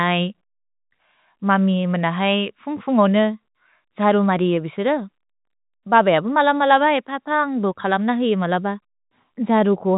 नै। ममि मन है फुन्ग् फुन्गौने। जरो मरिअ बिसेर। भब यबु मलम् मलबै। पतन्ग् दो खलम् नहि ये मलब। जरो